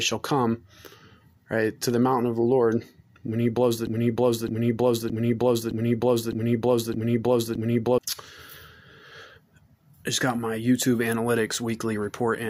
shall come right, to the mountain of the Lord when he blows the just got my YouTube analytics weekly report